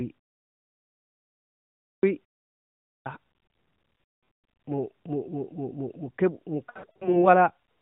mo-mo-mo-mo keppku mun wallah